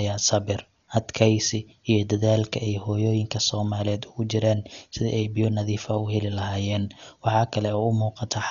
sabir, adkaysi, iyo dadaalka ay hooyooyinka Soomaaliyeed ugu jiraan sidii ay biyo nadiif ah u heli lahaayeen. Waxa kale oo muuqata